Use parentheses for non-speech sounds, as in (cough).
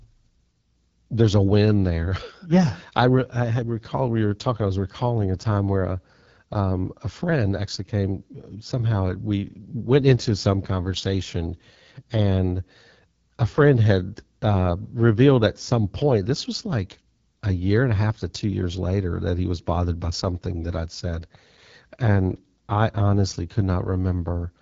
there's a win there. (laughs) Yeah, I re- I had recall we were talking. I was recalling a time where a um, a friend actually came somehow. We went into some conversation, and a friend had uh, revealed at some point. This was like a year and a half to two years later that he was bothered by something that I'd said, and I honestly could not remember